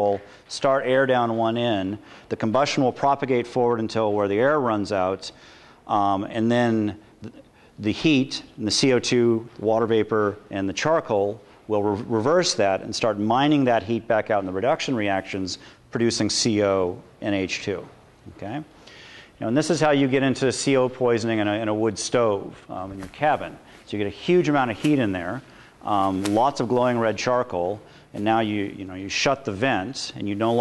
start air down one end. The combustion will propagate forward until where the air runs out, um, and then the heat, and the CO2, water vapor, and the charcoal will re- reverse that and start mining that heat back out in the reduction reactions, producing CO and H2. Okay know, and this is how you get into CO poisoning in a, in a wood stove um, in your cabin. So you get a huge amount of heat in there, um, lots of glowing red charcoal, and now you, you, know, you shut the vent and you no